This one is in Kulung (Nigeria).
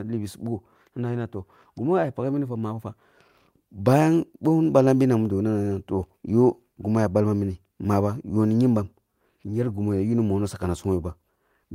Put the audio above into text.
libi su bukho na nabi nah toh, lelah gimi ah ya paghe mini fah, mabah fah, bayan bin gbalambi nannah mah toh yoh, yoh ni kyembam gumi ah ya ba balbam mini fah, maba fah yoh ni myamban yer gimi ya yuni montu sakanasum ko yohba,